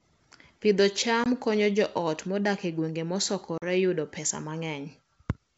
Pidho cham konyo joot modak e gwenge mosokore yudo pesa mang'eny